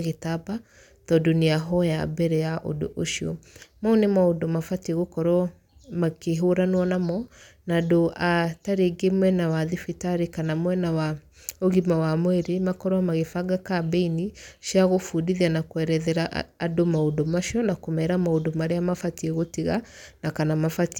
agĩtamba, tondũ nĩ ahoya mbere ya ũndũ ũcio. Mau nĩ maũndũ mabatiĩ gũkorwo makĩhũranwo namo, na andũ a tarĩngĩ mwena wa thibitarĩ kana mwena wa ũgima wa mwĩrĩ, makorwo magĩbanga kambĩini, cia gũbundithia na kwerethera andũ maũndũ macio, na kũmeera maũndũ marĩa mabatiĩ gũtiga, na kana mabatiĩ